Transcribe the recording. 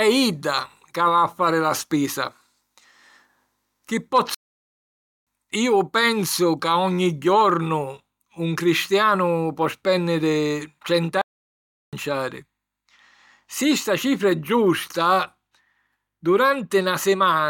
idda ca va a fari la spisa. Chi pozzu Iu pensu ca ogni jornu un cristianu po spènniri trenta manciari. Si sta cifra è giusta, duranti na simana